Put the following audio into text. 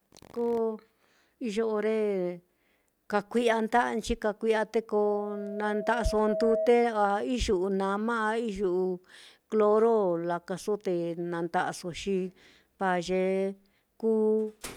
Ko iyo ore kaa kui'a nda'anchi, ka kui'a ko nanda'aso ndute a iyu'u nama a iyu'u cloro lakaso te na nda'aso, xi wa ye kuu